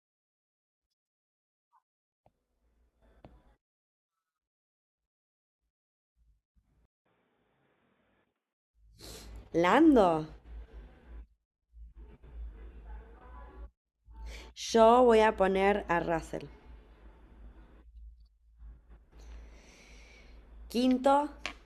¿Lando? Yo voy a poner a Russell. Quinto.